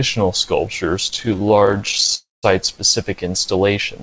sculptures to large site-specific installations.